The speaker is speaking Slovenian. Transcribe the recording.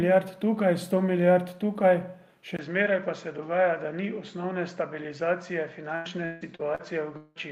milijard tukaj, sto milijard tukaj, še zmeraj pa se dogaja, da ni osnovne stabilizacije finančne situacije v Grčiji.